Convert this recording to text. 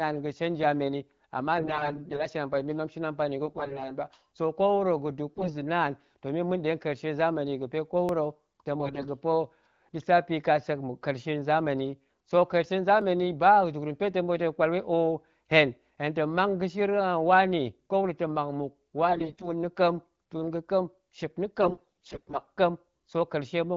naan ga̱ shenja men yi ama naan, nɗe la shin ampa ni ga̱ men ba, ma̱nɗe la ma̱ shin ampani ga̱ kwal naah ɓa so ko wuro ga̱da kus nda̱ naan domin ma̱nɗe nkarce zamani ga̱pe ko wuro ta̱ ɓoot dega̱ pa̱ lisapi kasek muk, karshen zamani, so karee zamani ɗa kwal wei oh, hen, hen tong mang ga̱shir wani ko wuro tong mang mmuk wani, tuun na kem tuun ga̱kem, shep so karce muk